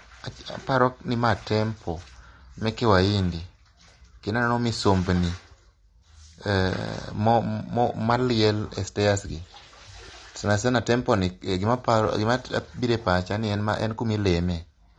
,aparoni ma temple meke waindi kendo aneno misumbni maliel e stairs gi. Sana sana e temple ni gima aparo, gima biro e pacha en kuma ileme